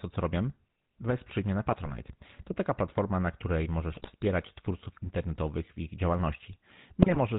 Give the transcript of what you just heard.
to, co robię, Wesprzyj mnie na Patronite. To taka platforma, na której możesz wspierać twórców internetowych w ich działalności. Mnie możesz